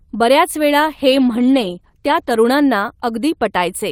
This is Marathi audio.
बर्याचवेळा हे म्हणणे त्या तरुणांना अगदी पटायचे.